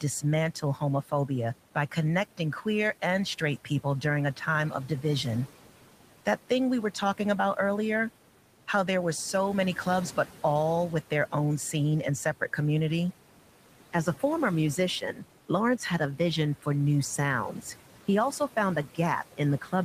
dismantle homophobia by connecting queer and straight people during a time of division. That thing we were talking about earlier, how there were so many clubs, but all with their own scene and separate community. As a former musician, Lawrence had a vision for new sounds. He also found a gap in the clubbing